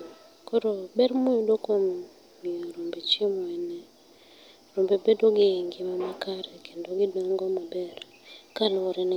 Koro ber mwayudo kwom mio rombe chiemo en ni, rombe bedo gi ngima makare kendo gidongo maber kaluore ni